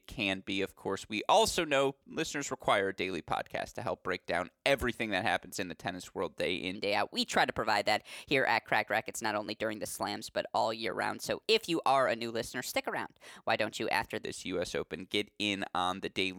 can B, of course, we also know listeners require a daily podcast to help break down everything that happens in the tennis world day in, day out. We try to provide that here at Cracked Racquets, not only during the slams, but all year round. So if you are a new listener, stick around. Why don't you, after this U.S. Open, get in on the daily